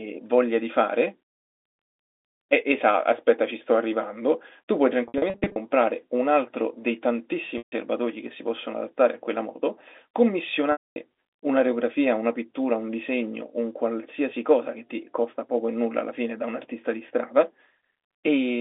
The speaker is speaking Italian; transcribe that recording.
voglia di fare. Eh, Esa, aspetta, ci sto arrivando. Tu puoi tranquillamente comprare un altro dei tantissimi serbatoi che si possono adattare a quella moto, commissionare un'aerografia, una pittura, un disegno, un qualsiasi cosa che ti costa poco e nulla alla fine da un artista di strada,